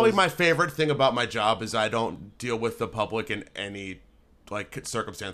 was, my favorite thing about my job is I don't deal with the public in any like circumstance